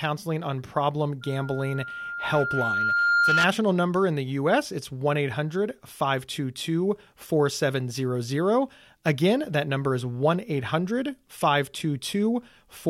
Council on Problem Gambling Helpline. It's a national number in the U.S., it's 1 800 522 4700. Again, that number is 1 800 522